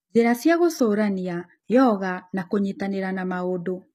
Njĩra cia gũcũrania, yoga, na kunyitanĩra na maũndũ